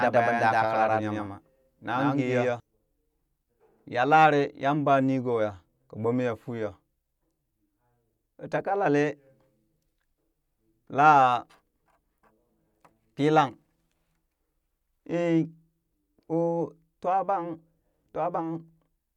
dabayan da kakra ti yama nan geeya yalare yan baa nigooya ka gbomeya fuu ya ɓoo taa kalale la pilan ɓo twaɓang twaɓang